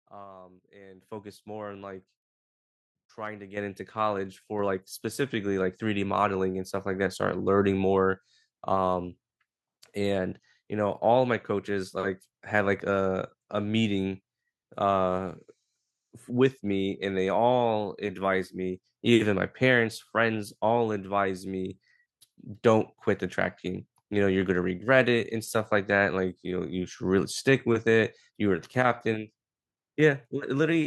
um and focus more on like trying to get into college for like specifically like 3d modeling and stuff like that start learning more um and you know all of my coaches like had like a a meeting uh with me and they all advised me even my parents friends all advised me don't quit the track team you know you're going to regret it and stuff like that like you know you should really stick with it you were the captain Yeah, li- literally